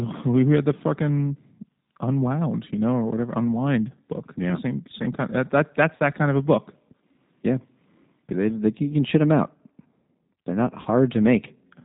we had the fucking unwound, you know, or whatever unwind book. It's yeah. same same kind. Of, that, that that's that kind of a book. Yeah, but they, they you can shit them out. They're not hard to make.